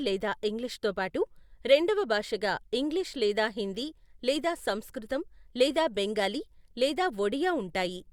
లేదా ఇంగ్లీష్ తోబాటు రెండవ భాషగా ఇంగ్లీష్ లేదా హిందీ లేదా సంస్కృతం లేదా బెంగాలీ లేదా ఒడియా ఉంటాయి.